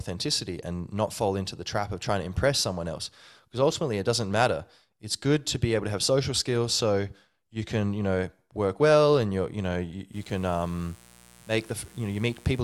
authenticity and not fall into the trap of trying to impress someone else. Because ultimately, it doesn't matter. It's good to be able to have social skills so you can, you know, work well and you're, you know, you, you can um, make the, you know, you meet people